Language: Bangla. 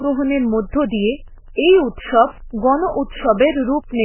অংশগ্রহণের মধ্য দিয়ে এই উৎসব গণউৎসবের রূপ